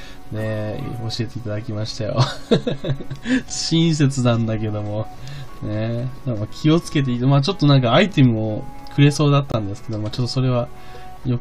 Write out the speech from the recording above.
ね、教えていただきましたよ。親切なんだけども、ね、ま気をつけてまあ、ちょっとなんかアイテムをくれそうだったんですけど、まちょっとそれはよ